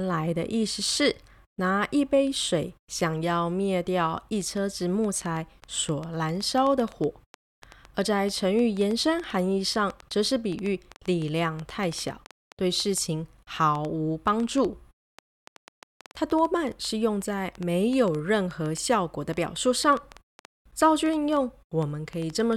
来的意思是拿一杯水想要灭掉一车子木材所燃烧的火，而在成语延伸含义上，则是比喻力量太小，对事情毫无帮助。它多半是用在没有任何效果的表述上。造句应用，我们可以这么